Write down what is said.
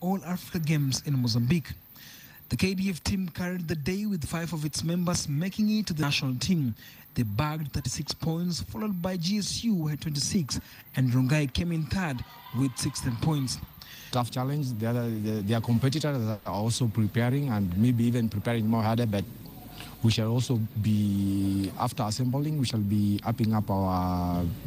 All-Africa Games in Mozambique. The KDF team carried the day with five of its members making it to the national team. They bagged 36 points, followed by GSU who had 26, and Rongai came in third with 16 points. Tough challenge. The other, the, their competitors are also preparing and maybe even preparing more harder, but we shall also be, after assembling, we shall be upping up our